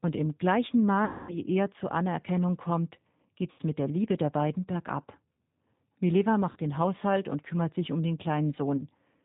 Und im gleichen Maß, wie er zur Anerkennung kommt, geht mit der Liebe der beiden bergab. Mileva macht den Haushalt und kümmert sich um den kleinen Sohn.